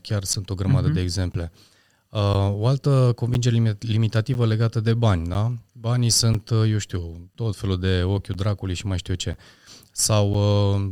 chiar sunt o grămadă uh-huh. de exemple. Uh, o altă convingere limitativă legată de bani, da? Banii sunt, uh, eu știu, tot felul de ochiul dracului și mai știu eu ce. Sau uh,